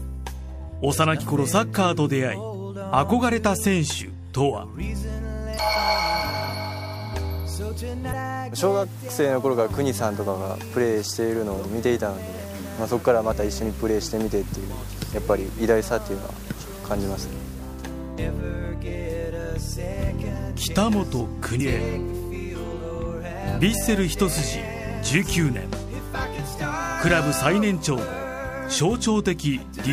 幼き頃サッカーと出会い憧れた選手とは小学生の頃から国さんとかがプレーしているのを見ていたので、まあ、そこからまた一緒にプレーしてみてっていうやっぱり偉大さっていうのは感じますね。北本国衛ヴィッセル一筋19年クラブ最年長の象徴的ディ